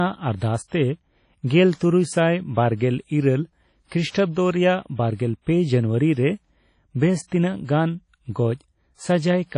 ᱟᱜ ᱟᱨᱫᱟᱥᱛᱮ ᱜᱮᱞ ᱛᱩᱨᱩᱭᱥᱟᱭ ᱵᱟᱨᱜᱨᱜᱮᱞ ᱤᱨᱟᱹᱞ ᱠᱷᱤᱥᱴᱟᱵᱫᱚ ᱨᱮᱭᱟᱜ ᱵᱟᱨᱜᱮᱞ ᱯᱮ ᱡᱟᱱᱩᱭᱟᱨᱤ ᱨᱮ ᱵᱮᱥ ᱛᱤᱱᱟᱹᱜ ᱜᱟᱱ ᱜᱚᱡᱽᱥᱟᱹᱡᱟᱹᱭ